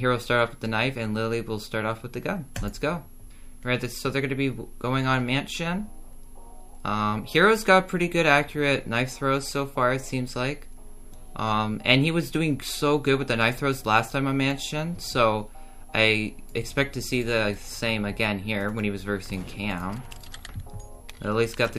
Hero will start off with the knife and Lily will start off with the gun. Let's go. Alright, so they're going to be going on Mansion. Um, Hero's got pretty good accurate knife throws so far, it seems like. Um, and he was doing so good with the knife throws last time on Mansion, so I expect to see the same again here when he was versing Cam. Lily's got the